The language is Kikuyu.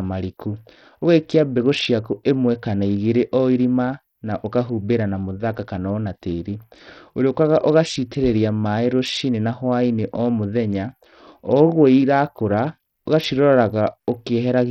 mariku. Ũgaikia mbegũ ciaku ĩmwe kana igĩrĩ o irima na ũkahumbĩra na mũthanga kana ona tĩĩri. Ũrĩũkaga ũgacitĩrĩria maĩ rũci-inĩ na hwai-inĩ o mũthenya o ũguo irakũra. Ũgaciroraga ũkĩeheragia